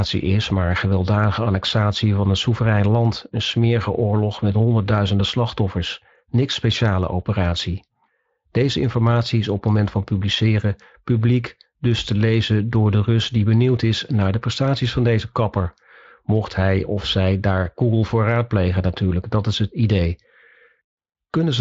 is, maar een gewelddadige annexatie van een soeverein land, een smerige oorlog met honderdduizenden slachtoffers, niks speciale operatie. Deze informatie is op het moment van publiceren publiek, dus te lezen door de Rus die benieuwd is naar de prestaties van deze kapper. Mocht hij of zij daar koel voor raadplegen natuurlijk, dat is het idee. Kunnen ze